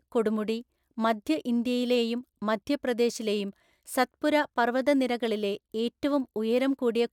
കൊടുമുടി, മധ്യ ഇന്ത്യയിലെയും മധ്യപ്രദേശിലെയും സത്പുര പർവതനിരകാളിലെ ഏറ്റവും ഉയരം കൂടിയ